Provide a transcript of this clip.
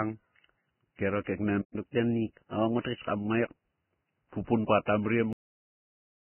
kero keknen ruk tennik o ngot keis kam ngae kpupunpa tammriem